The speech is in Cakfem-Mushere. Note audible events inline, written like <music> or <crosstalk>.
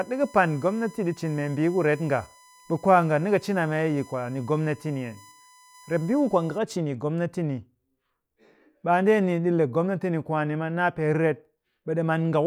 ɗika pan gomnati ɗi membii ku ret nga, ɓe kwaanga nika cin a mee yi kwaani gomnati ni ee? Rep mbii ku kwaanga ka cin yi gomnati ni, <noise> ɓe a ndeeni ɗi le gomnati ni kwaani maa naa pee riret. Ɓe ɗi man nga